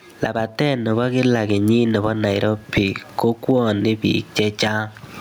Labetee ne bo kila kenyii ne bo Nairobi kokwonii biik che chang.